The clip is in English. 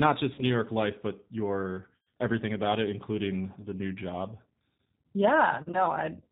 Not just New York life, but your everything about it, including the new job? Yeah. No, I